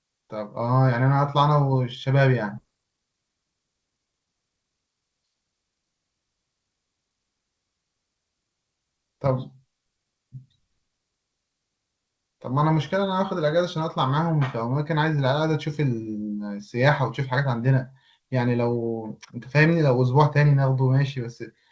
طب آه يعني أنا هطلع أنا والشباب يعني طب طب ما أنا مشكلة إن أنا هاخد الأجازة عشان أطلع معاهم فممكن عايز العيال قاعدة تشوف ال- السياحة وتشوف حاجات عندنا يعني لو أنت فاهمني لو أسبوع تاني ناخده ماشي بس